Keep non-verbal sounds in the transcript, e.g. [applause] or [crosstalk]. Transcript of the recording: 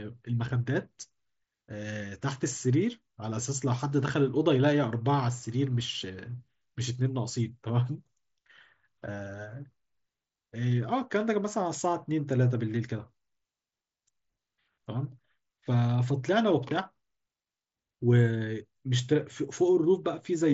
المخدات آه، تحت السرير على اساس لو حد دخل الاوضه يلاقي اربعه على السرير مش آه، مش اتنين ناقصين [laughs] تمام اه آه، آه، الكلام ده كان مثلا على الساعه 2 3 بالليل كده تمام ف- فطلعنا وبتاع ومش تر- ف- فوق الروف بقى في زي